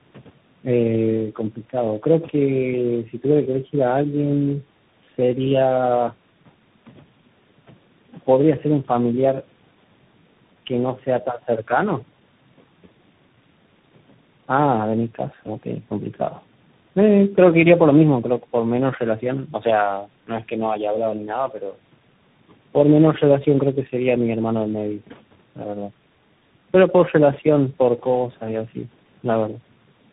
Eh, complicado. Creo que si tuviera que elegir a alguien, sería, podría ser un familiar que no sea tan cercano. Ah, de mi casa, ok, complicado. Eh, creo que iría por lo mismo, creo que por menos relación, o sea, no es que no haya hablado ni nada, pero por menos relación creo que sería mi hermano del medio, la verdad. Pero por relación, por cosas y así, la verdad.